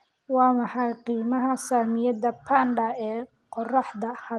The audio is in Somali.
Waa maxay qiimaha saamiyada panda ee qorraxda